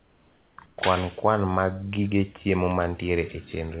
kwan kwan mag gige chiemo mantiere e chenro